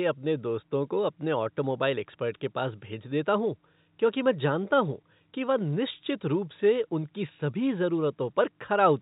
अपने दोस्तों को अपने ऑटोमोबाइल एक्सपर्ट के पास भेज देता हूँ क्योंकि मैं जानता हूँ कि वह निश्चित रूप से उनकी सभी ज़रूरतों पर खरा